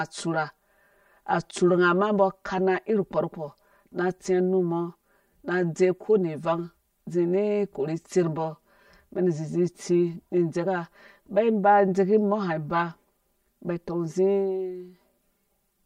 atsura atsurunga ma umbo aka na iri kpɔrukpɔ na atsi anu mɔ na adze ko wende ivang dze. ni ikore itsermbɔ umɛn izi zi itsi ni indzeka iba iba idzeki mɔ ha iba iba itɔng izi